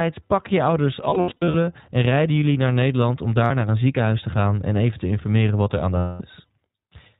pak je ouders alle spullen en rijden jullie naar Nederland om daar naar een ziekenhuis te gaan en even te informeren wat er aan de is.